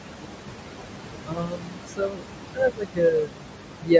Um, so it's kind of like a yeah,